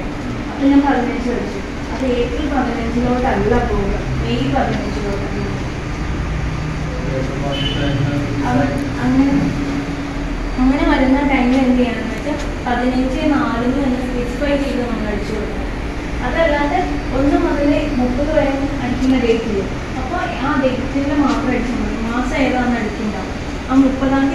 അപ്പം ഞാൻ പതിനഞ്ച് വെച്ചു അത് ഏപ്രിൽ പതിനഞ്ചിലോട്ടല്ല പോവുക മെയ് പതിനഞ്ചിലോട്ട് അങ്ങനെ അങ്ങനെ വരുന്ന ടൈമിൽ എന്ത് ചെയ്യണം എന്ന് വെച്ചാൽ പതിനഞ്ച് നാലിന്